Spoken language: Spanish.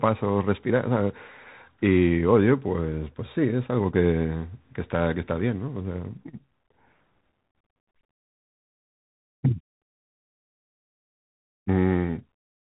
pasos respirar. o y oye, pues, pues sí, es algo que, que está, que está bien, ¿no? O sea, mm,